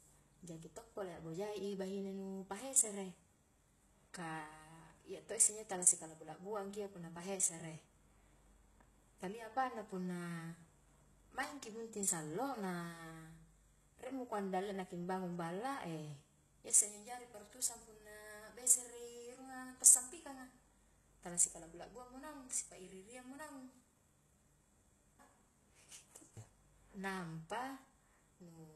jaki to pole bojai bahine nu pahasere, ka iya to isse injo tala sikala'bu-la'buangki iya punna pahesere, talia apanna punna maingki bunting sallo na, rie mukoang dalle naki bangung balla, iya isse injo jari parutusan punna beserei rungang passiampikanga, tala sikala'bu-la'buangko naung, si pa iri-iriang mo naung, nampa nu